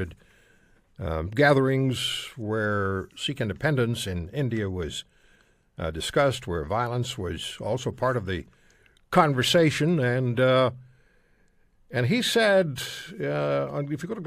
uh, gatherings where Sikh independence in India was uh, discussed, where violence was also part of the conversation, and uh, and he said, uh, if you go to